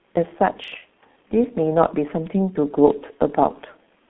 as such this may not be something to gloat about